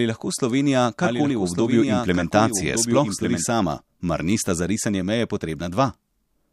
Ali lahko Slovenija karkoli v obdobju implementacije sploh stori sama, mar nista za risanje meje potrebna dva?